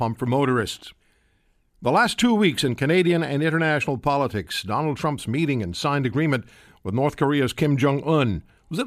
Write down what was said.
pump for motorists. The last two weeks in Canadian and international politics, Donald Trump's meeting and signed agreement with North Korea's Kim Jong un, was it